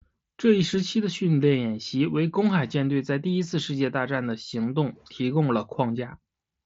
这一时期的训练演习为公海舰队在第一次世界大战的行动提供了框架。